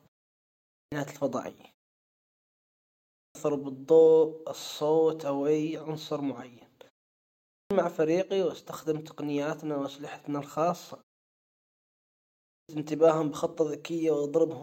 الكائنات الفضائية هل يتأثر بالضوء الصوت او اي عنصر معين؟ اجمع فريقي واستخدم تقنياتنا واسلحتنا الخاصة انتباههم بخطة ذكية وأضربهم